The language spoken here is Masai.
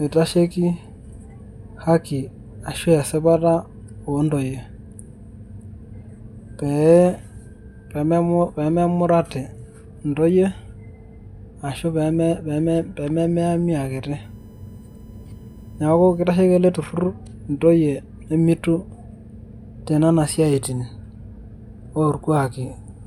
oitasheki haki ashu esipata oontoyie. Pee pememurati intoyie ashu peme pememeami akiti. Neeku kitasheki ele turrur intoyie nemitu tenena siaitin orkuaki